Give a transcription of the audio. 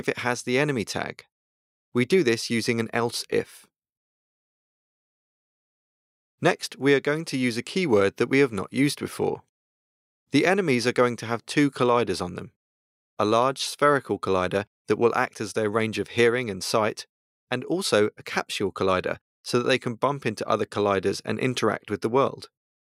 if it has the enemy tag. We do this using an else if. Next, we are going to use a keyword that we have not used before. The enemies are going to have two colliders on them. A large spherical collider that will act as their range of hearing and sight, and also a capsule collider so that they can bump into other colliders and interact with the world.